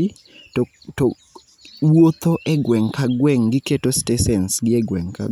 jii to wuotho e gwenge ka gweng giketo stesens gi e gweng' ka